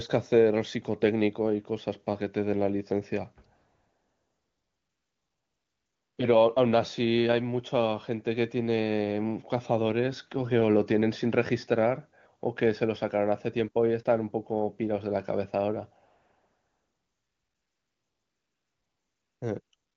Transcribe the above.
que hacer psicotécnico y cosas para que te den la licencia. Pero aún así hay mucha gente que tiene mm, cazadores que o que o lo tienen sin registrar o que se lo sacaron hace tiempo y están un poco pirados de la cabeza ahora. Eh,